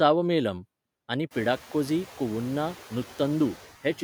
उल्सावमेलम आनी पिडाक्कोझी कूवुन्ना नूत्तंदू हे